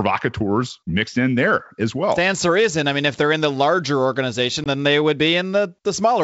provocateurs mixed in there as well. The answer isn't, I mean, if they're in the larger organization, then they would be in the, the smaller